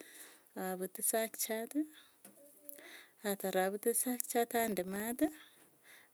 aput isakchati atar apute sakchat ande maati.